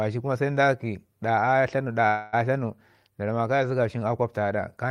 Waci kuma se da ki ɗa a tlanu ɗa a tlanu nda ramma ka ne zagaucin a gwapta aɗa ka